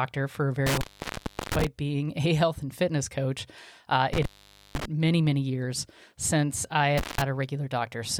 doctor for a very being a health and fitness coach. Uh, many, many years since I had a regular doctor.